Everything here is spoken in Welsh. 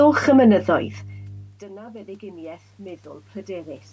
Heddwch y mynyddoedd, dyna feddyginiaeth meddwl pryderus.